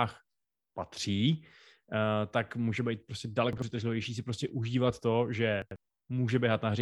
patří, eh, tak může být prostě daleko přitažlivější si prostě užívat to, že může běhat na